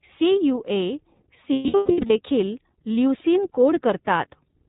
CUA सीय़ूजीदेखील leucine code करतात.